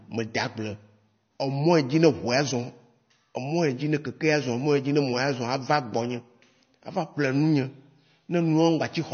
me de agble, emɔ yi dzi ne ʋua ya zɔ̃, emɔ yi dzi ne kekea ya zɔ, emɔ yi dzi ne kekea ya zɔ̃, ava gbɔnye, ava ƒle nu nye, ne nua ŋgbati xɔ